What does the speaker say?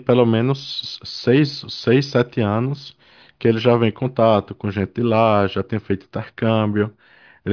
pelo menos seis, seis, sete anos que ele já vem em contato com gente de lá, já tem feito intercâmbio. Ele